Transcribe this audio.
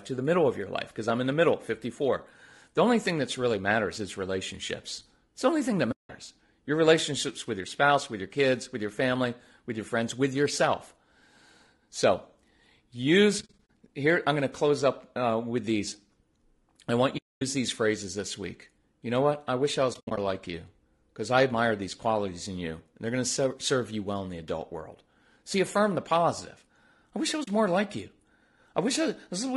to the middle of your life, because I'm in the middle, 54. The only thing that's really matters is relationships. It's the only thing that matters. Your relationships with your spouse, with your kids, with your family, with your friends, with yourself. So use here, I'm going to close up uh, with these I want use these phrases this week. You know what? I wish I was more like you because I admire these qualities in you. They're going to ser- serve you well in the adult world. See, affirm the positive. I wish I was more like you. I wish I, I